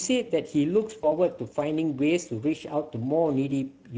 said that he looks forward to finding ways to reach out to more needy